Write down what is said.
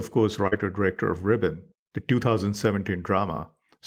of course, writer director of Ribbon, the 2017 drama